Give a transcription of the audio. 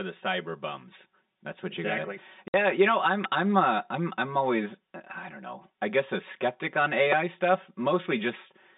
the cyber bums that's what you exactly. got. Yeah, you know, I'm I'm uh, I'm I'm always I don't know. I guess a skeptic on AI stuff, mostly just